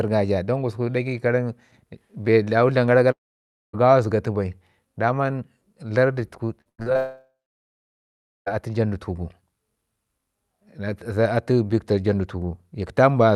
gargajiya don gusku ɗagai ka ramu bee dawi dlam gara gawa zəga tu bai daman lardi tuku ngizamcin atu jandu tuku atu bik taa jandu tuku, ja tambazai.